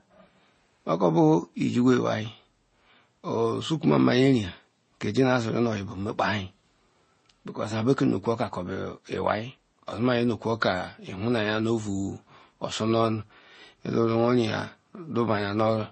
oko bu ojiwo iheal osukwumama nyeri ya ke ghenuya ziri nu oge bu Nmed paehie wha bekokwa oka b iwai ozumege nokwu oka ouu osornonu nye